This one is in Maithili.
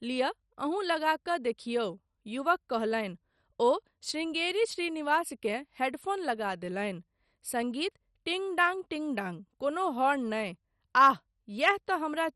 लिअऽ, अहुँ लगा कऽ देखिऔ, 'युवक कहलनि। ओ शृंगेरी श्रीनिवासकेँ हेडफ़ोन लगा देलनि। सङ्गीत! टिंग डांग टिंग डांग। कोनो हॉर्न नहि। आह! इएह तँ हमरा